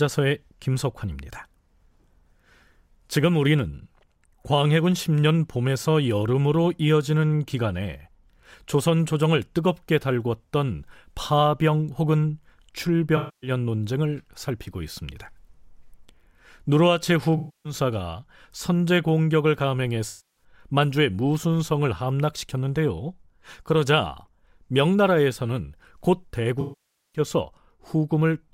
찾아서의 김석환입니다. 지금 우리는 광해군 10년 봄에서 여름으로 이어지는 기간에 조선 조정을 뜨겁게 달궜던 파병 혹은 출병 관련 논쟁을 살피고 있습니다. 누르하체 후금 군사가 선제 공격을 감행해서 만주의 무순성을 함락시켰는데요. 그러자 명나라에서는 곧 대군을 일으켜서 후금을